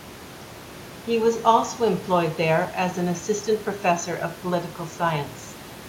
He was also employed there as an assistant professor of political science.